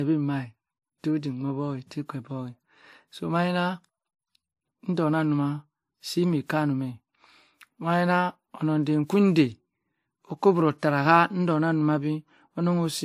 mma tey oddik moh oboeh tẹẹ per bo-eh, so maging ndonah dumah si mi kanumeh maina onong dhem ku dhe oko obiro tara ha ndongha duma bi onongh osim